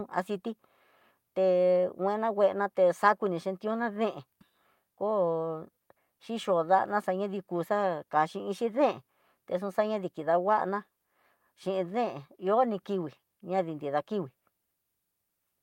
te nguena nguena te xakuni xentiuná deen koo xhixhondana xana diku xa'a kaxhin deen te xuxangri kidanguana xhin deen ihó ni kikui ña nida kikui.